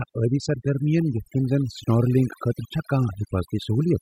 ٲبی سرگرمین یتھہٕ کٔنہِ زن سنورکلنگ خٲطرٕ چھا کانٛہہ حفاظتی سہولیات؟